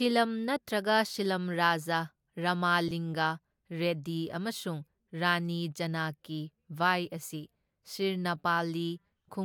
ꯁꯤꯂꯝ ꯅꯠꯇ꯭ꯔꯒ ꯁꯤꯂꯝ ꯔꯥꯖꯥ ꯔꯥꯃꯥꯂꯤꯡꯒ ꯔꯦꯗꯗꯤ ꯑꯃꯁꯨꯡ ꯔꯥꯅꯤ ꯖꯥꯅꯀꯤ ꯕꯥꯏ ꯑꯁꯤ ꯁꯤꯔꯅꯥꯄꯥꯜꯂꯤ